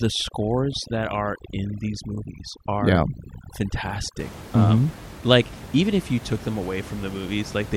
the scores that are in these movies are yeah. fantastic. Mm-hmm. Um, like even if you took them away from the movies, like they